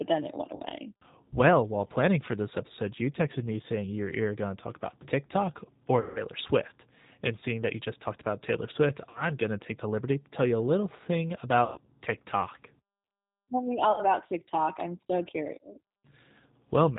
but then it went away. Well, while planning for this episode, you texted me saying you're either going to talk about TikTok or Taylor Swift. And seeing that you just talked about Taylor Swift, going to take the liberty to tell you a little thing about TikTok. Tell me all about TikTok. I'm so curious. Well,